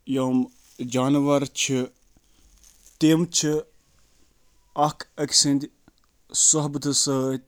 جانور ہیکن اکھ